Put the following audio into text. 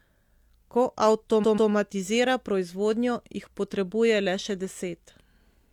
Ko avtomatizira proizvodnjo, jih potrebuje le še deset.